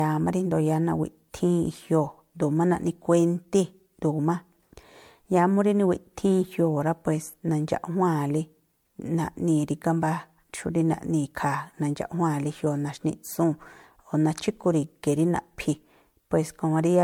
má ríjndo̱o yáá nawiꞌthíín i̱jioo̱, ꞌdu̱u̱ má naꞌnikuéntí ꞌdu̱u̱ má, yáá mú rí niwiꞌthíín i̱jioo̱ rá, pues nandxaꞌjuáa̱nlí, naꞌnii̱ rígá mbá xú rí naꞌnii̱ ikhaa̱, nandxaꞌjuáa̱nlí i̱jioo̱ naxníꞌtsúu̱n o̱ nachikuri̱ge̱ rí naꞌphi̱, pues komo rí yáá